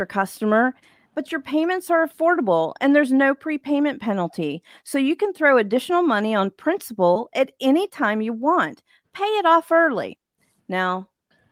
Customer, but your payments are affordable and there's no prepayment penalty. So you can throw additional money on principal at any time you want. Pay it off early. Now,